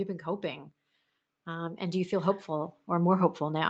you been coping? Um, and do you feel hopeful or more hopeful now?